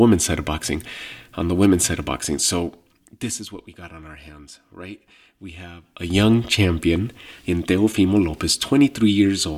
women's side of boxing, on the women's side of boxing. So this is what we got on our hands, right? We have a young champion in Teofimo Lopez, 23 years